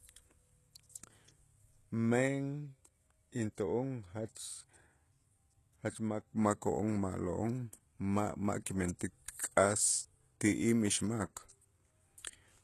men into'on jatz jatz mak- mako'on ma'lo'on ma'-ma' kimentik k'as ti'ij mixmak,